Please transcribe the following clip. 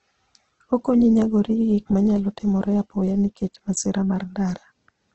Okonyi nyagori gi gik manyalo timore apoya nikech masira mar ndara.